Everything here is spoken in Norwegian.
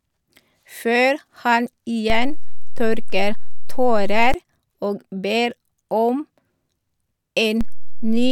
Før han igjen tørker tårer og ber om en ny